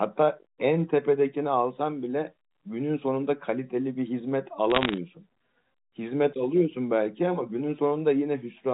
Hatta en tepedekini alsan bile günün sonunda kaliteli bir hizmet alamıyorsun. Hizmet alıyorsun belki ama günün sonunda yine hüsrana